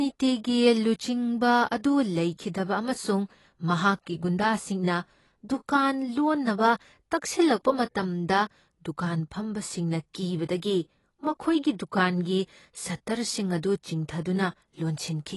ꯔꯥꯖꯅꯤꯇꯤꯒꯤ ꯂꯨꯆꯤꯡꯕ ꯑꯗꯨ ꯂꯩꯈꯤꯗꯕ ꯑꯃꯁꯨꯡ ꯃꯍꯥꯛꯀꯤ ꯒꯨꯟꯗꯥꯁꯤꯡꯅ ꯗꯨꯀꯥꯟ ꯂꯣꯟꯅꯕ ꯇꯛꯁꯤꯜꯂꯛꯄ ꯃꯇꯝꯗ ꯗꯨꯀꯥꯟ ꯐꯝꯕꯁꯤꯡꯅ ꯀꯤꯕꯗꯒꯤ ꯃꯈꯣꯏꯒꯤ ꯗꯨꯀꯥꯟꯒꯤ ꯁꯠꯇꯔꯁꯤꯡ ꯑꯗꯨ ꯆꯤꯡꯊꯗꯨꯅ ꯂꯣꯟꯁꯤꯟꯈꯤ